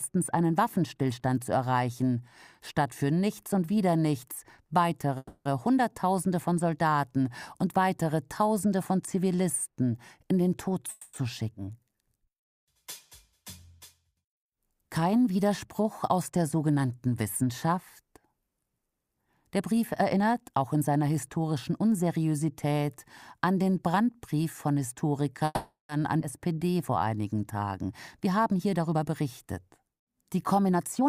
einen Waffenstillstand zu erreichen, statt für nichts und wieder nichts weitere Hunderttausende von Soldaten und weitere Tausende von Zivilisten in den Tod zu schicken? kein Widerspruch aus der sogenannten Wissenschaft? Der Brief erinnert, auch in seiner historischen Unseriösität, an den Brandbrief von Historikern an SPD vor einigen Tagen. Wir haben hier darüber berichtet. Die Kombination